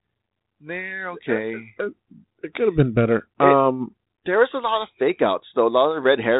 there, okay. It, it, it could have been better. It, um there was a lot of fake outs though, a lot of red